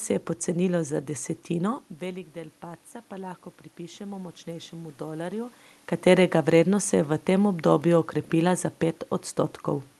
se je pocenilo za desetino, velik del padca pa lahko pripišemo močnejšemu dolarju, katerega vrednost se je v tem obdobju okrepila za pet odstotkov.